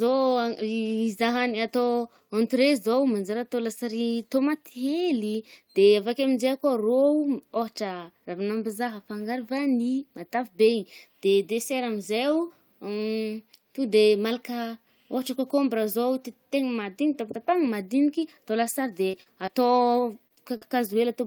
zao i zah ny atô entrée zao manajary atô lasary tomate hely i, de avake aminje kô rô oh, ôhatra ravin’ambizaha afangaro vanille, matavy be i, de dessert amzay oh, to de malaka ôhatra cocombre zao, teteigny madini-tapatapahagna madiniky, atao lasary de atô kaka-kakazo hely atô